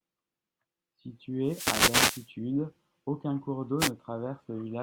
Situé à d'altitude, aucun cours d'eau ne traverse le village